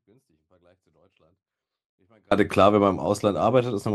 gerade klar, wenn man im Ausland arbeitet, ist nochmal